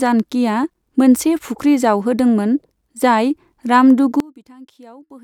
जानकीआ मोनसे फुख्रि जावहोदोंमोन जाय रामडुगु बिथांखियाव